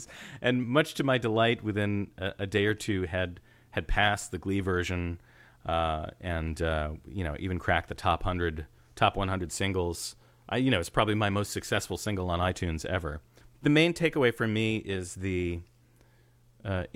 and much to my delight, within a, a day or two, had had passed the Glee version, uh, and uh, you know even cracked the top hundred, top one hundred singles. I, you know, it's probably my most successful single on iTunes ever. The main takeaway for me is the uh,